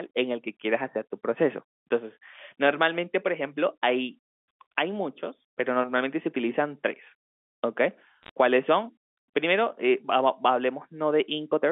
en el que quieras hacer tu proceso. Entonces, normalmente, por ejemplo, hay, hay muchos, pero normalmente se utilizan tres, ¿ok? ¿Cuáles son? Primero, eh, ha- ha- hablemos no de Incoterm,